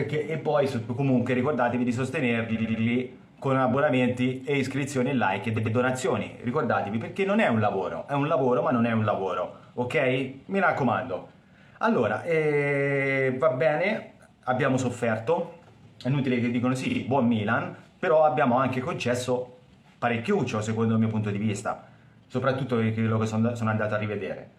perché, e poi comunque ricordatevi di sostenerli con abbonamenti e iscrizioni, like e donazioni, ricordatevi perché non è un lavoro, è un lavoro ma non è un lavoro, ok? Mi raccomando. Allora, eh, va bene, abbiamo sofferto, è inutile che dicono sì, buon Milan, però abbiamo anche concesso parecchiuccio secondo il mio punto di vista, soprattutto quello che sono, sono andato a rivedere.